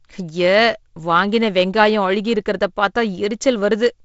ஐய! வாங்கின வெங்காயம் அழுகி இருக்கிறதப் பாத்தா எரிச்சல் வருது